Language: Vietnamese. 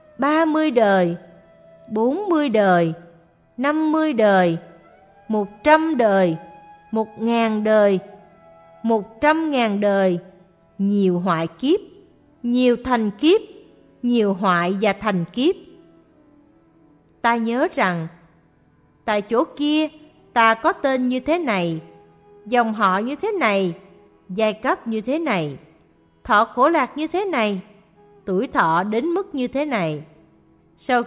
ba mươi đời, bốn mươi đời, năm mươi đời, một trăm đời, một ngàn đời, một trăm ngàn đời, nhiều hoại kiếp, nhiều thành kiếp, nhiều hoại và thành kiếp. Ta nhớ rằng, tại chỗ kia ta có tên như thế này, dòng họ như thế này, giai cấp như thế này, thọ khổ lạc như thế này, tuổi thọ đến mức như thế này. Sau